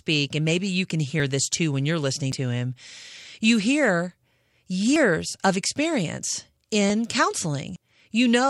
speak, and maybe you can hear this too when you're listening to him, you hear years of experience in counseling. You know